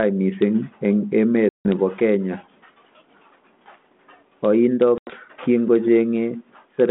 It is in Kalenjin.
mising eng emetab KENYA. Oindok kingocheng'ei